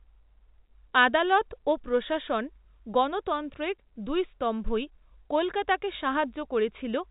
আদালত ও প্রশাসন গণতন্ত্রের দুই স্তম্ভই কলকাতাকে সাহায্য করেছিল